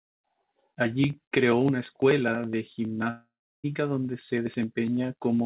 Allí creó una escuela de gimnasia rítmica donde se desempeña como